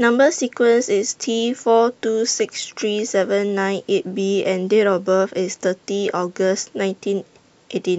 Number sequence IS T four two six three seven nine eight B and Date of birth IS thirty August nineteen eighty